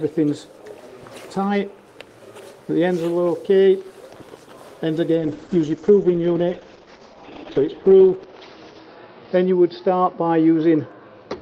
everything's tight. That the ends are okay. And again, use your proving unit. So it's proof. Then you would start by using